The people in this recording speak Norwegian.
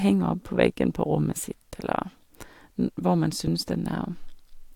henger opp på veggen på rommet sitt eller n hvor man synes den er